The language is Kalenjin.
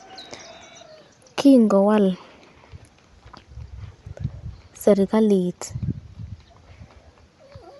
Kingowal serikalit